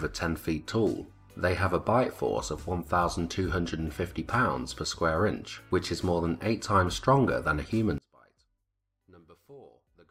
10 feet tall. They have a bite force of 1,250 pounds per square inch, which is more than 8 times stronger than a human's bite. Number 4. The